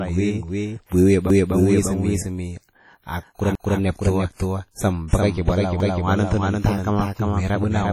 ɓoso ɓən bə ən weesə mee a kura nebtowa sem bəka ke ɓolla wǎnəfonən tas kaura kuungmeera ɓənawa